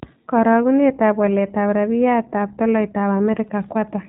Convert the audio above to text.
Karogunetap waletap rabiyatap tolaitap amerika ko ata